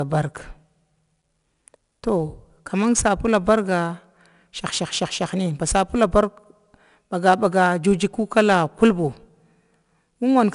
barga, to kaman sabula barga shah shah shah nina ba sabula bar bagabaga juji